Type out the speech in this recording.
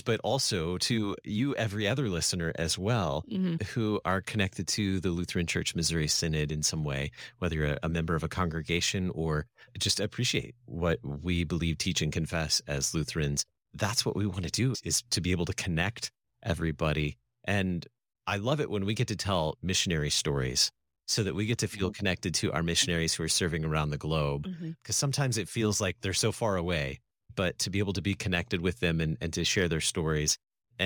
but also to you, every other listener as well, mm-hmm. who are connected to the Lutheran Church Missouri Synod in some way, whether you're a member of a congregation or just appreciate what we believe, teach, and confess as Lutherans. That's what we want to do is to be able to connect everybody and I love it when we get to tell missionary stories so that we get to feel mm-hmm. connected to our missionaries who are serving around the globe. Because mm-hmm. sometimes it feels like they're so far away, but to be able to be connected with them and, and to share their stories